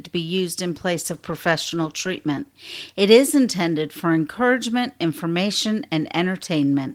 to be used in place of professional treatment. It is intended for encouragement, information, and entertainment.